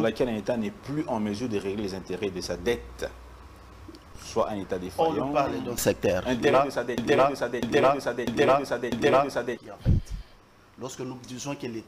laquelle un État n'est plus en mesure de régler les intérêts de sa dette un État On nous parle d'un secteur. de sa dette. qui est en faillite. Lorsque nous disons que l'État